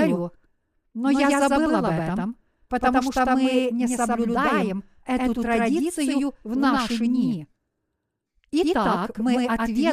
Но я забыл об этом, потому что мы не соблюдаем эту традицию в наши дни. Итак, мы